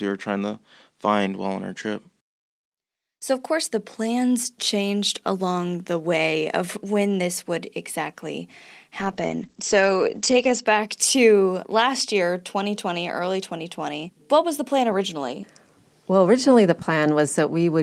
we were trying to find while on our trip. So, of course, the plans changed along the way of when this would exactly happen. So, take us back to last year, 2020, early 2020. What was the plan originally? Well, originally, the plan was that we would